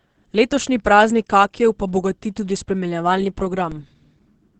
Letošnji Praznik kakijev pa bogati tudi spremljevalni program.